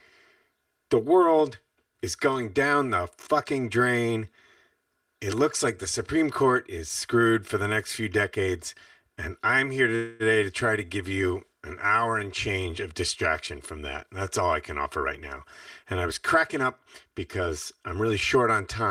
The world is going down the fucking drain. It looks like the Supreme Court is screwed for the next few decades. And I'm here today to try to give you an hour and change of distraction from that. That's all I can offer right now. And I was cracking up because I'm really short on time.